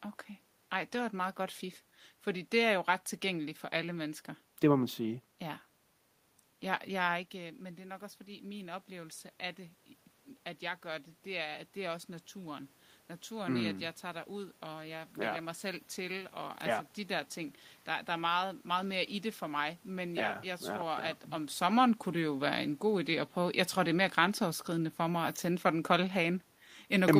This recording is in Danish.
Okay. Ej, det var et meget godt fif. Fordi det er jo ret tilgængeligt for alle mennesker. Det må man sige. Ja. Jeg, jeg er ikke, øh, men det er nok også fordi min oplevelse af det, at jeg gør det, det er, det er også naturen. Naturen mm. i, at mm. jeg tager dig ud, og jeg vælger ja. mig selv til, og altså ja. de der ting. Der, der er meget, meget mere i det for mig, men jeg, ja. jeg tror, ja. Ja. at om sommeren kunne det jo være en god idé at prøve. Jeg tror, det er mere grænseoverskridende for mig at tænde for den kolde hane, end at Jamen gå ud i